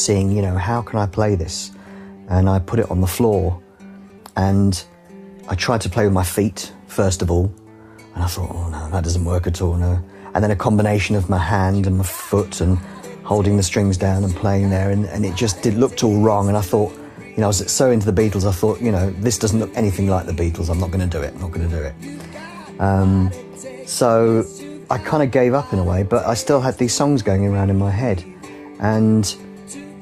seeing, you know, how can I play this? And I put it on the floor, and I tried to play with my feet first of all, and I thought, oh no, that doesn't work at all, no and then a combination of my hand and my foot and holding the strings down and playing there, and, and it just did looked all wrong. And I thought, you know, I was so into the Beatles, I thought, you know, this doesn't look anything like the Beatles. I'm not going to do it. I'm not going to do it. Um, so I kind of gave up in a way, but I still had these songs going around in my head. And